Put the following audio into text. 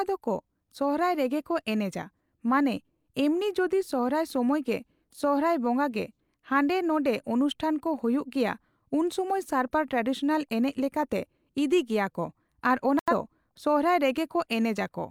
ᱫᱚᱠᱚ ᱥᱚᱦᱨᱟᱭ ᱨᱮᱜᱮ ᱠᱚ ᱮᱱᱮᱡᱟ ᱢᱟᱱᱮ ᱮᱢᱱᱤ ᱡᱚᱫᱤ ᱥᱚᱦᱨᱟᱭ ᱥᱚᱢᱚᱭᱜᱮ ᱥᱚᱦᱨᱟᱭ ᱵᱚᱸᱜᱟᱜᱮ ᱦᱟᱱᱰᱮ ᱱᱷᱟᱰᱮ ᱚᱱᱩᱥᱴᱷᱟᱱ ᱠᱚ ᱦᱩᱭᱩᱜ ᱜᱮᱭᱟ ᱩᱱ ᱥᱚᱢᱚᱭ ᱥᱟᱲᱯᱟ ᱴᱨᱟᱰᱤᱥᱳᱱᱟᱞ ᱮᱱᱮᱡ ᱞᱮᱠᱟᱛᱮ ᱤᱫᱤ ᱜᱮᱭᱟ ᱠᱚ ᱟᱨ ᱚᱱᱟ ᱫᱚ ᱥᱚᱨᱦᱟᱭ ᱨᱮᱜᱮ ᱠᱚ ᱮᱱᱮᱡ ᱟᱠᱚ ᱾